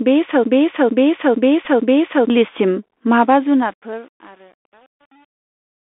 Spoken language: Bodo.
दिल्लीसिम माबा जुनारफोर आरो दाउफोरनि दावबायनायखौ